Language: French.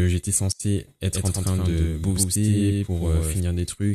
j'étais censé être en train de bosser pour euh, finir des trucs